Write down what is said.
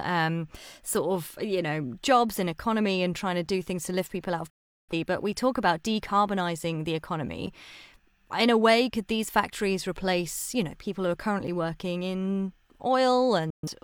um, sort of, you know, jobs and economy and trying to do things to lift people out of But we talk about decarbonising the economy. In a way, could these factories replace, you know, people who are currently working in oil and